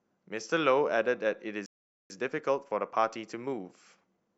Mister Low added that it is difficult for the party to move